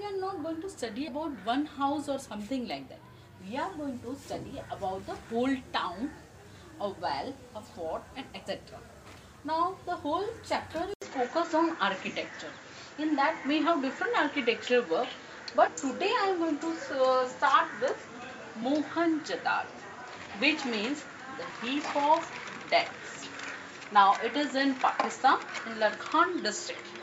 we are not going to study about one house or something like that. We are going to study about the whole town, a well, a fort and etc. Now the whole chapter is focused on architecture. In that we have different architectural work but today I am going to uh, start with Mohenjo-daro which means the heap of deaths. Now it is in Pakistan in Larkana district.